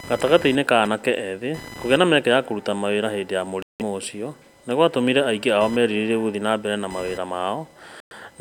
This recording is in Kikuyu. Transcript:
Gatagatĩ-inĩ ka anake ethĩ, kũgĩa na mĩeke ya kũruta wĩra hĩndĩ ya mũrimũ ũcio nĩ gwatũmire aingĩ ao merirĩrie gũthiĩ na mbere na mawĩra mao na